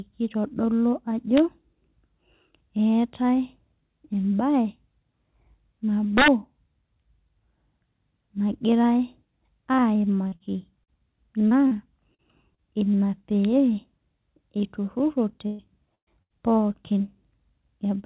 kitodolu ajo keetae embaye nabo nagirae aimaki naa ina pee eiturrurote pookin